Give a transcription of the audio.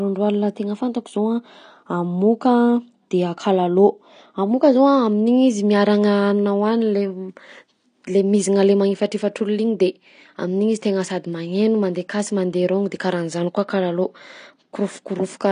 androandro alina tegna fantako zao a: amoka, de kalalao; amoka zao a amin'igny izy miaragna hanina hohaniny le m- le mizigna le magnifatrifatr'olona igny de amin'igny izy tegna sady magneno, mandeha akasy, mandeha arogny de karahan'zany koa kalalao mikoroforofoka